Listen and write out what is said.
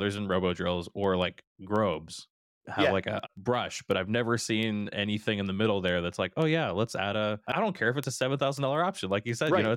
Brothers and Robo Drills or like Grobs have yeah. like a brush, but I've never seen anything in the middle there that's like, oh yeah, let's add a. I don't care if it's a seven thousand dollar option, like you said, right. you know,